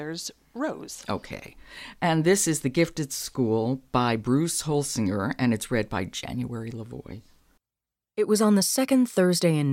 mothers, Rose. Okay. And this is The Gifted School by Bruce Holsinger, and it's read by January Lavoie. It was on the second Thursday in